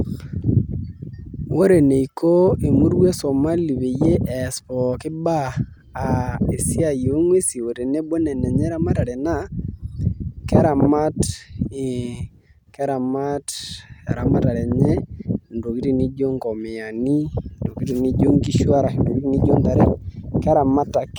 Ore eniko emurua e Somali pee ees pookin baye aa esiai onguesi naa tenebo onena enye eramatare naa keramat eramatare enye ntokitin nijio nkomiani ntokitin nijio nkishu arashu ntare keramat ake